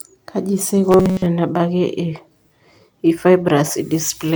Kaji sa eikoni tenebaki eFibrous edysplasia?